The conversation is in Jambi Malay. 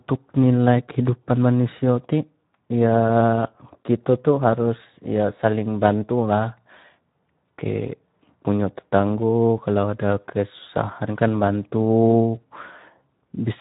Untuk nilai kehidupan manusia tik ya kita tuh harus ya saling bantulah oke punya tetangga kalau ada kesusahan kan bantu bisa